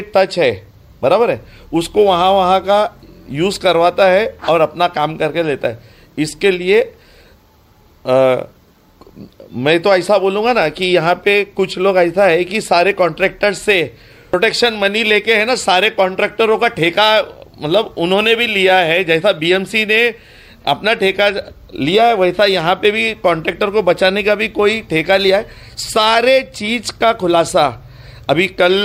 touch है बराबर है उसको वहाँ वहाँ का यूज़ करवाता है और अपना काम करके लेता है इसके लिए आ, मैं तो ऐसा बोलूँगा ना कि यहाँ पे कुछ लोग ऐसा है कि सारे कॉन्ट्रैक्टर से प्रोटेक्शन मनी लेके है ना सारे कॉन्ट्रैक्टरों का ठेका मतलब उन्होंने भी लिया है जैसा बीएमसी ने अपना ठेका लिया है वैसा यहाँ पे भी कॉन्ट्रैक्टर को बचाने का भी कोई ठेका लिया है सारे चीज़ का खुलासा अभी कल